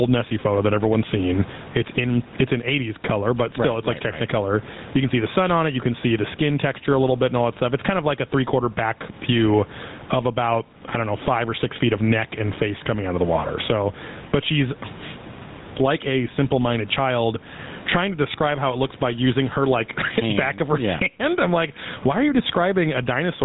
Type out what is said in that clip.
Nessie photo that everyone's seen. It's in it's in 80s color, but still right, it's right, like Technicolor. Right. You can see the sun on it. You can see the skin texture a little bit and all that stuff. It's kind of like a three quarter back view of about I don't know five or six feet of neck and face coming out of the water. So, but she's like a simple-minded child trying to describe how it looks by using her like back of her yeah. hand. I'm like, why are you describing a dinosaur